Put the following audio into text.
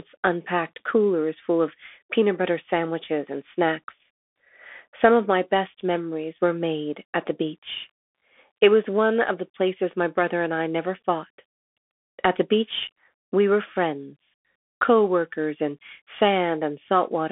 unpacked coolers full of peanut butter sandwiches and snacks. Some of my best memories were made at the beach. It was one of the places my brother and I never fought. At the beach, we were friends, co-workers and sand and salt water.